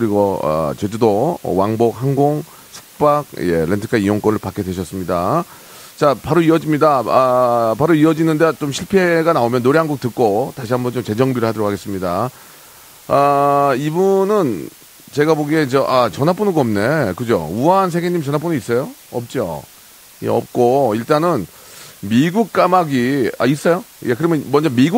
그리고, 어, 제주도 왕복 항공, 숙박, 예, 렌트카 이용권을 받게 되셨습니다. 자, 바로 이어집니다. 아, 바로 이어지는데 좀 실패가 나오면 노래 한 곡 듣고 다시 한번 좀 재정비를 하도록 하겠습니다. 아, 이분은 제가 보기에 저, 아, 전화번호가 없네. 그죠? 우아한 세계님 전화번호 있어요? 없죠? 예, 없고, 일단은 미국 까마귀, 아, 있어요? 예, 그러면 먼저 미국